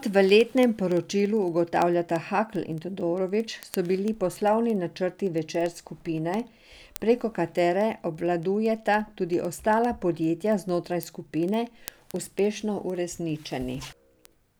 v letnem poročilu ugotavljata Hakl in Todorović, so bili poslovni načrti Večer skupine, preko katere obvladujeta tudi ostala podjetja znotraj skupine, uspešno uresničeni.